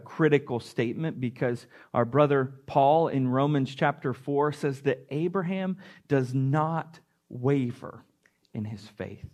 critical statement because our brother Paul in Romans chapter 4 says that Abraham does not waver in his faith.